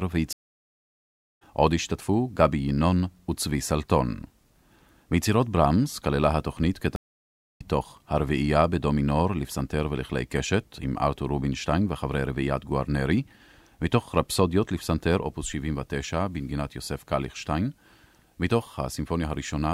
ויצחק עוד השתתפו גבי ינון וצבי סלטון. מיצירות ברמס כללה התוכנית קטעים מתוך הרביעייה בדומינור לפסנתר ולכלי קשת עם ארתור רובינשטיין וחברי רביעיית גוארנרי, מתוך רפסודיות לפסנתר אופוס 79 בנגינת יוסף קליכשטיין, מתוך הסימפוניה הראשונה